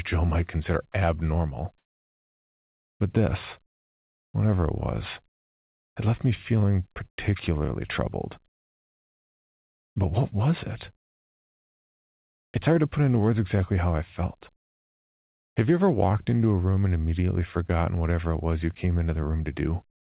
Joe might consider abnormal. But this, whatever it was, it left me feeling particularly troubled. But what was it? It's hard to put into words exactly how I felt. Have you ever walked into a room and immediately forgotten whatever it was you came into the room to do?